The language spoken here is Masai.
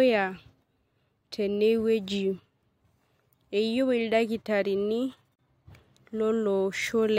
tenewueji eyieu ildakitarini lolosho